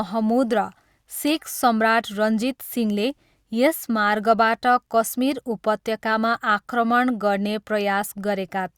महमुद र सिख सम्राट रञ्जित सिंहले यस मार्गबाट कश्मीर उपत्यकामा आक्रमण गर्ने प्रयास गरेका